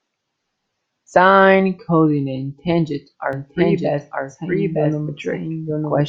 Sine, cosine and tangent are three basic trigonometric equations